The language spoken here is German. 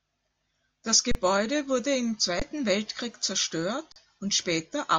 Das Gebäude wurde im Zweiten Weltkrieg zerstört und später